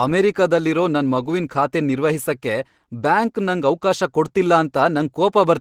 ಅಮೆರಿಕದಲ್ಲಿರೋ ನನ್ ಮಗುವಿನ್ ಖಾತೆನ್ ನಿರ್ವಹಿಸಕ್ಕೆ ಬ್ಯಾಂಕ್ ನಂಗ್ ಅವ್ಕಾಶ ಕೊಡ್ತಿಲ್ಲ ಅಂತ ನಂಗ್ ಕೋಪ